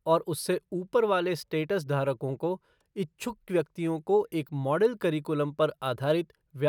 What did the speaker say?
और उसे ऊपर वाले स्टेटस धारकों को इच्छुक व्यक्तियों को एक मॉडल करीकुलम पर आधारित